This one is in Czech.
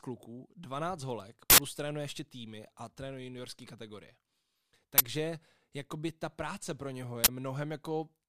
kluků, 12 holek, plus trénuje ještě týmy a trénuje juniorské kategorie. Takže jakoby ta práce pro něho je mnohem jako